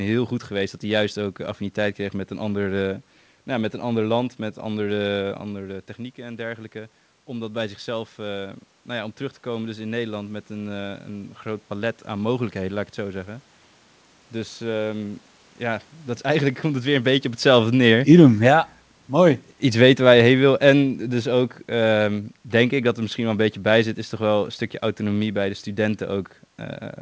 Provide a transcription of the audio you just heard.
heel goed geweest dat hij juist ook affiniteit kreeg met een ander, nou, met een ander land, met andere, andere technieken en dergelijke. Om dat bij zichzelf, nou ja, om terug te komen dus in Nederland met een, een groot palet aan mogelijkheden, laat ik het zo zeggen. Dus ehm, ja, dat is eigenlijk komt het weer een beetje op hetzelfde neer. Idem, ja. Mooi. Iets weten waar je heen wil. En dus ook, ehm, denk ik, dat er misschien wel een beetje bij zit, is toch wel een stukje autonomie bij de studenten ook, uh,